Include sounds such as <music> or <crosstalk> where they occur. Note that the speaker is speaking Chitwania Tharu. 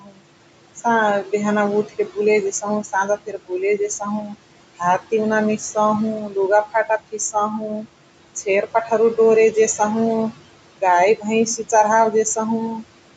<unintelligible> बेहना उठके बुले जेसहु । साझा फेरी बुले जेसहु । भात तिउना निझसाहु लुगा फाटा फिचसाहु । छेरी पठारु दोरे जेसहु गाइ भैसे दोरे चर्हावे जेसहु । ओसने